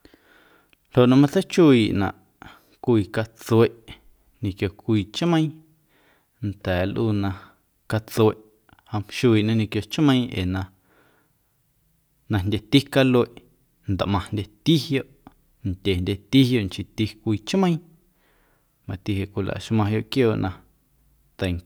Ljoꞌ na matseichuiiꞌnaꞌ cwii catsueꞌ ñequio cwii chmeiiⁿ nnda̱a̱ nlꞌuu na catsueꞌ jom xuiiꞌñê ñequio chmeiiⁿ ee na jndyeti calueꞌ ntꞌmaⁿndyetiyoꞌ, ndyendyetiyoꞌ nchiiti cwii chmeiiⁿ mati jeꞌ cwilaxmaⁿyoꞌ quiooꞌ na